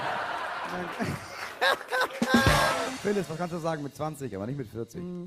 Danke. Phyllis, was kannst du sagen mit 20, aber nicht mit 40? Mm, hm,